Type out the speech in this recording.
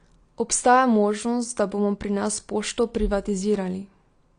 Obstaja možnost, da bomo pri nas Pošto privatizirali?